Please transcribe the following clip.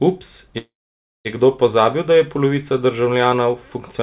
Ups, je kdo pozabil, da je polovica državljanov